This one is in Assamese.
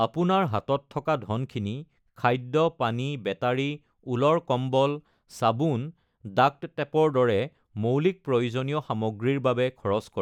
আপোনাৰ হাতত থকা ধনখিনি খাদ্য, পানী, বেটাৰী, উলৰ কম্বল, চাবোন, ডাক্ট টেপৰ দৰে মৌলিক প্ৰয়োজনীয় সামগ্ৰীৰ বাবে খৰচ